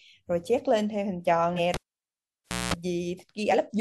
rồi chét lên theo hình tròn nè hình gì thích ghi I love